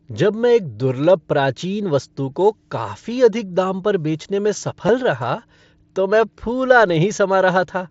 जब मैं एक दुर्लभ प्राचीन वस्तु को काफी अधिक दाम पर बेचने में सफल रहा तो मैं फूला नहीं समा रहा था।